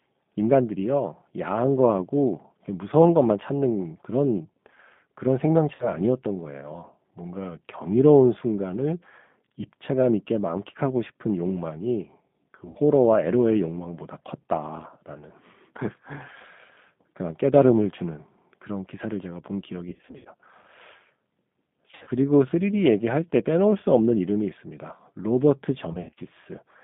인간들이요, 야한 거하고 무서운 것만 찾는 그런, 그런 생명체가 아니었던 거예요. 뭔가 경이로운 순간을 입체감 있게 만끽하고 싶은 욕망이 그 호러와 에로의 욕망보다 컸다라는 그런 깨달음을 주는 그런 기사를 제가 본 기억이 있습니다. 자, 그리고 3D 얘기할 때 빼놓을 수 없는 이름이 있습니다. 로버트 저메키스.